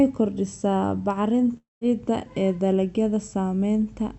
kordhisaa bacrinta ciidda ee dalagyada sameeya